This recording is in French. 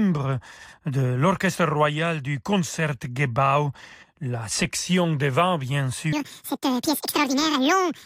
membre de l'Orchestre royal du Concertgebouw, la section de vent, bien sûr, cette euh, pièce extraordinaire, longue